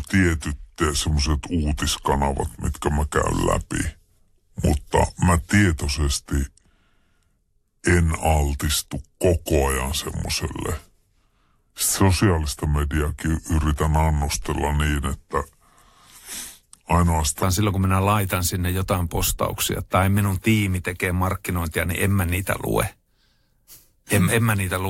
tietyt semmoiset uutiskanavat, mitkä mä käyn läpi, mutta mä tietoisesti en altistu koko ajan semmoiselle. Sosiaalista mediaakin yritän annostella niin, että – ainoastaan silloin, kun minä laitan sinne jotain postauksia tai minun tiimi tekee markkinointia, niin en mä niitä lue. En, en mä niitä